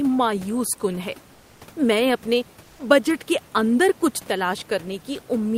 مایوس کن ہے۔ میں اپنے بجٹ کے اندر کچھ تلاش کرنے کی امید